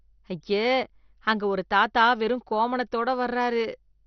ஐயே, அங்க ஒரு தாத்தா வெறும் கோமணத்தோட வர்றாரு.